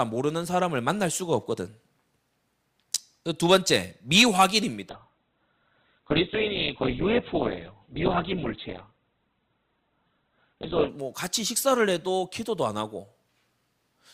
모르는 사람을 만날 수가 없거든. 두 번째, 미확인입니다. 그리스도인이 거의 UFO예요. 미확인 물체야. 그래서 뭐 같이 식사를 해도 기도도 안 하고.